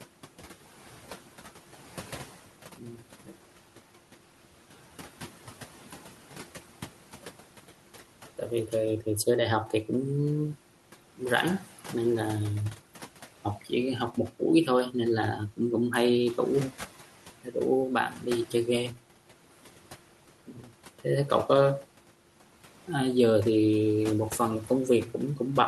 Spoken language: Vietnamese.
ừ, tại vì thời thời xưa đại học thì cũng rảnh nên là học chỉ học một buổi thôi nên là cũng cũng hay rủ hay rủ bạn đi chơi game Ừ. thế, thế cậu có à, giờ thì một phần là công việc cũng cũng bận